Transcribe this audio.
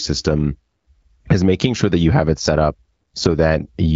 system is making sure that you have it set up so that you